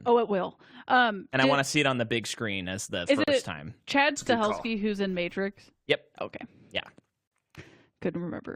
Oh, it will. Um, and did, I want to see it on the big screen as the first time. Chad Stahelski, who's in Matrix. Yep. Okay. Yeah. Couldn't remember.